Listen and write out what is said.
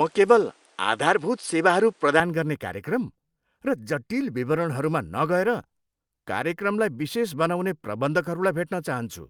म केवल आधारभूत सेवाहरू प्रदान गर्ने कार्यक्रम र जटिल विवरणहरूमा नगएर कार्यक्रमलाई विशेष बनाउँने प्रबन्धकहरूलाई भेट्न चााहन्छु।